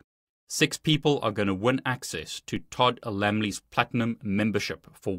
Six people are going to win access to Todd Lammle's Platinum membership for